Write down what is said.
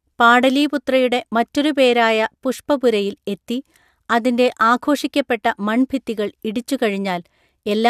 പാടലീപുത്രയുടെ മറ്റൊരു പേരായ പുഷ്പപുരയിൽ എത്തി, അതിന്റെ ആഘോഷിക്കപ്പെട്ട മൺഭിത്തികൾ ഇടിച്ചുകഴിഞ്ഞാൽ, എല്ലാ